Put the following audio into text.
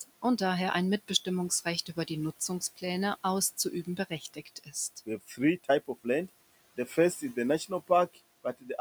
und daher ein Mitbestimmungsrecht über die Nutzungspläne auszuüben berechtigt ist. Wir